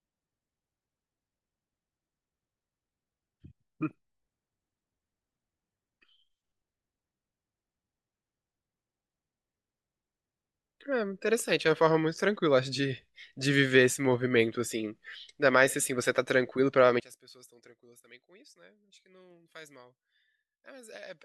É, interessante, é uma forma muito tranquila, acho, de, de viver esse movimento, assim. Ainda mais se, assim, você tá tranquilo, provavelmente as pessoas estão tranquilas também com isso, né? Acho que não faz mal. É, mas é, é